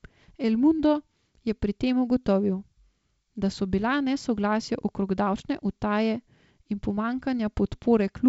El Mundo je pri tem ugotovil, da so bila nesoglasja okrog davčne utaje in pomanjkanja podpore